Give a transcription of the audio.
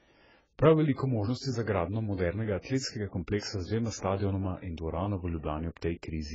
Prav veliko možnosti za gradnjo modernega atletskega kompleksa z dvema stadionoma in dvorano v Ljubljani ob tej krizi